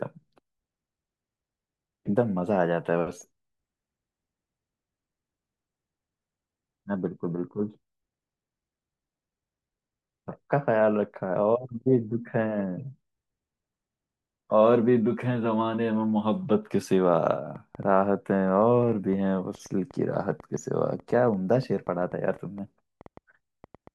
एकदम एकदम मजा आ जाता है बस ना बिल्कुल बिल्कुल सबका ख्याल रखा है और भी दुख है और भी दुख है जमाने में मोहब्बत के सिवा राहतें और भी हैं वصل की राहत के सिवा क्या उम्दा शेर पढ़ा था यार तुमने